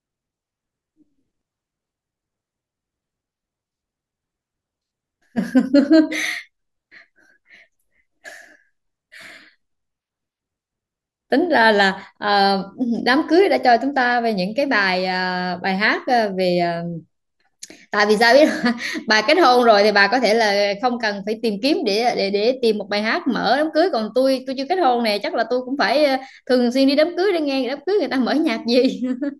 tính ra là ờ, đám cưới đã cho chúng ta về những cái bài ờ, bài hát ờ, về ờ, tại vì sao biết không? bà kết hôn rồi thì bà có thể là không cần phải tìm kiếm để để để tìm một bài hát mở đám cưới còn tôi tôi chưa kết hôn nè chắc là tôi cũng phải ờ, thường xuyên đi đám cưới để nghe đám cưới người ta mở nhạc gì